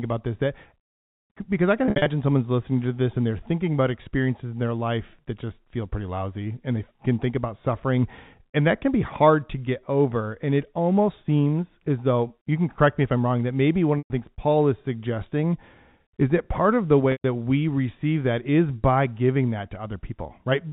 about this that because i can imagine someone's listening to this and they're thinking about experiences in their life that just feel pretty lousy and they can think about suffering and that can be hard to get over and it almost seems as though you can correct me if i'm wrong that maybe one things paul is suggesting is that part of the way that we receive that is by giving that to other people, right?